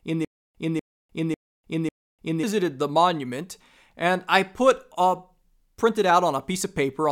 visited the monument and I put a printed out on a piece of paper